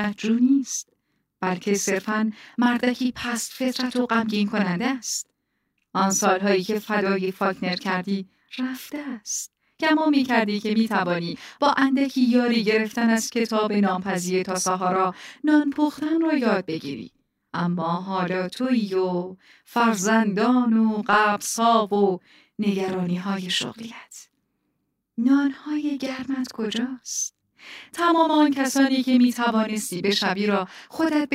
جو نیست بلکه صرفا مردکی پست فطرت و غمگین کننده است. آن سالهایی که فدای فاکنر کردی رفته است. گمان می کردی که می توانی با اندکی یاری گرفتن از کتاب نامپذی تا سهارا نان پختن را یاد بگیری. اما حالا تویی و فرزندان و قبص و نگرانی های شغلیت. نان های گرمت کجاست؟ تمام آن کسانی که می توانستی به شبی را خودت به